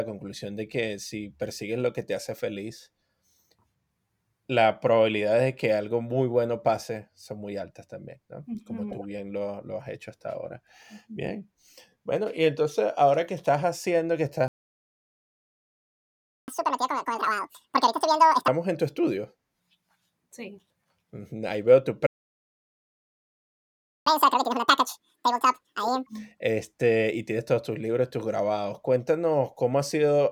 conclusión de que si persigues lo que te hace feliz, la probabilidad de que algo muy bueno pase son muy altas también, ¿no? Como tú bien lo, lo has hecho hasta ahora. Bien. Bueno, y entonces ahora que estás haciendo, que estás súper metida con, el grabado, porque ahorita estoy viendo, estamos en tu estudio. Sí. Ahí veo tu prensa, creo que tienes una package, tabletop, ahí, este, y tienes todos tus libros, tus grabados. Cuéntanos cómo ha sido